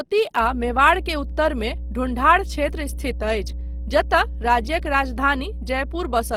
आ मेवाड़ के उत्तरमे ढूंढाड़ क्षेत्र स्थित अछि जतय राज्यक राजधानी जयपुर बसल